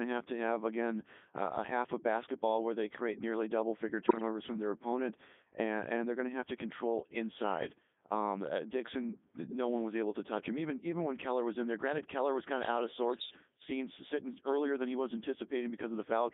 to have to have, again, uh, a half of basketball where they create nearly double figure turnovers from their opponent. And, and they're going to have to control inside. Um, uh, Dixon, no one was able to touch him. Even even when Keller was in there, granted Keller was kind of out of sorts, seen sitting earlier than he was anticipating because of the foul